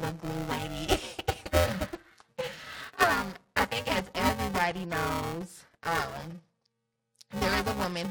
glue lady. um, I think as everybody knows, um, there is a woman